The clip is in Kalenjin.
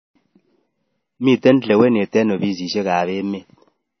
Mitei lewenet eng ofisishek ab emet.